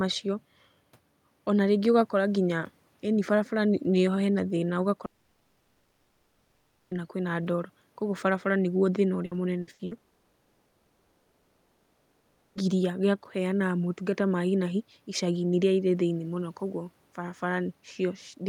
macio, ona rĩngĩ ũgakora nginya, eeni barabara nĩho hena thĩna ũgakora na kwĩna ndoro, koguo barabara nĩguo thĩna ũrĩa mũnene biũ, kĩgiria gĩa kũheana motungata ma hi na hi icagi-ĩnĩ iria irĩ thĩiniĩ mũno, koguo barabara nĩcio